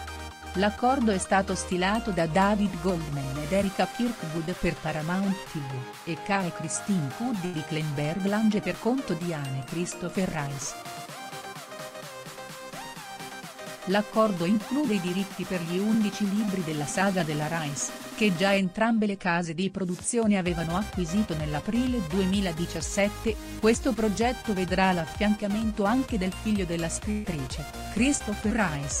L'accordo è stato stilato da David Goldman ed Erika Kirkwood per Paramount TV, e Kai Christine Cuddy di Klenberg Lange per conto di Anne Christopher Rice. L'accordo include i diritti per gli 11 libri della saga della Rice, che già entrambe le case di produzione avevano acquisito nell'aprile 2017, questo progetto vedrà l'affiancamento anche del figlio della scrittrice, Christopher Rice.